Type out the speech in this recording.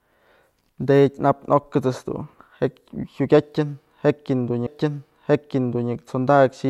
tëtyë nap nokët's jedun jekyë jyukyatën jekyën dun nyaka t'sondakyë